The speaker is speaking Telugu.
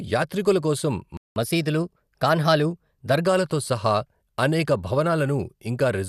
యాత్రికుల కోసం మసీదులు, ఖాన్ఖాలు, దర్గాలతో సహా అనేక భవనాలను ఇంకా